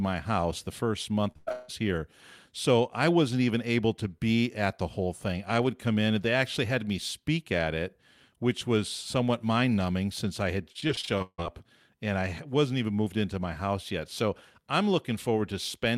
my house, the first month that I was here. So I wasn't even able to be at the whole thing. I would come in and they actually had me speak at it, which was somewhat mind numbing since I had just showed up and I wasn't even moved into my house yet. So I'm looking forward to